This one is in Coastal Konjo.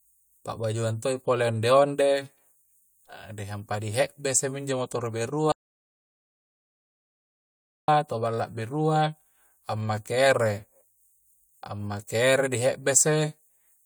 pa bujangi to pole onde-onde dihampani he'bese minjo motoro berua berua to balla berua ammakere ammakere di hebbese